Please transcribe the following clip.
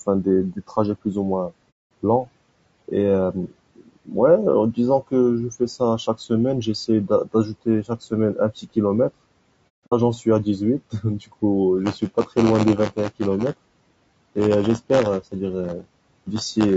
enfin, des, des trajets plus ou moins lents. Et euh, ouais, en disant que je fais ça chaque semaine, j'essaie d'a- d'ajouter chaque semaine un petit kilomètre. Là, j'en suis à 18, du coup, je suis pas très loin des 21 kilomètres et euh, j'espère, euh, c'est-à-dire euh, d'ici